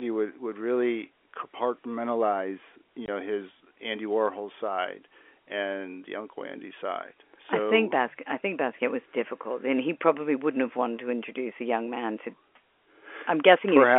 would, would really compartmentalize, you know, his Andy Warhol side and the Uncle Andy side. So I think Basquiat. I think Basquiat was difficult, and he probably wouldn't have wanted to introduce a young man to. I'm guessing he was